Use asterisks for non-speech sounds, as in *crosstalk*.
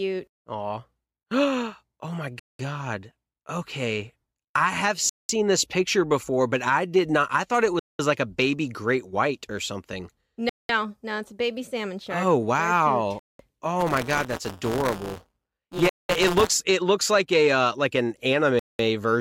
cute. Aw. *gasps* oh my god. Okay. I have seen this picture before, but I did not. I thought it was like a baby great white or something. No, no, it's a baby salmon shark. Oh wow! Oh my god, that's adorable. Yeah. yeah, it looks it looks like a uh, like an anime